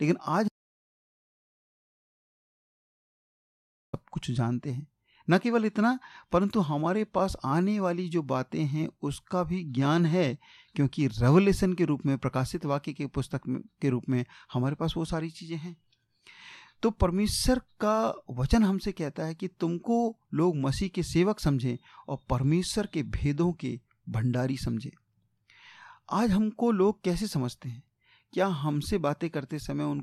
लेकिन आज सब कुछ जानते हैं न केवल इतना परंतु हमारे पास आने वाली जो बातें हैं उसका भी ज्ञान है क्योंकि रेवल्यूशन के रूप में प्रकाशित वाक्य के पुस्तक के रूप में हमारे पास वो सारी चीज़ें हैं तो परमेश्वर का वचन हमसे कहता है कि तुमको लोग मसीह के सेवक समझें और परमेश्वर के भेदों के भंडारी समझें आज हमको लोग कैसे समझते हैं क्या हमसे बातें करते समय उनको